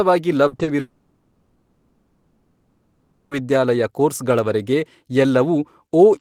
ಉಚಿತವಾಗಿ ಲಭ್ಯವಿರುವ ವಿಶ್ವವಿದ್ಯಾಲಯ ಕೋರ್ಸ್ ಗಳವರೆಗೆ ಎಲ್ಲವೂ